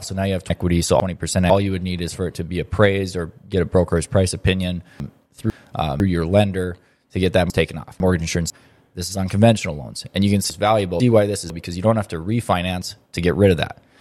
So now you have 20% equity. So all you would need is for it to be appraised or get a broker's price opinion um, through your lender to get that mortgage insurance taken off. This is on conventional loans. And you can see why this is valuable because you don't have to refinance to get rid of that.